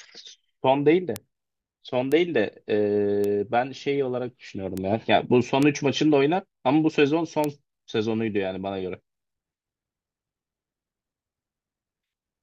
son değil de son değil de eee, ben şey olarak düşünüyorum ya. Ya bu son 3 maçını da oynar ama bu sezon son sezonuydu yani bana göre.